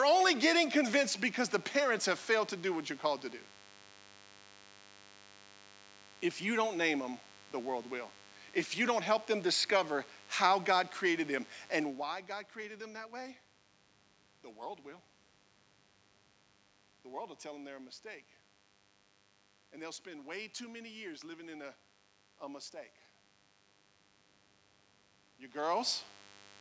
only getting convinced because the parents have failed to do what you're called to do. If you don't name them, the world will. If you don't help them discover how God created them and why God created them that way, the world will. The world will tell them they're a mistake. And they'll spend way too many years living in a, a mistake. Your girls,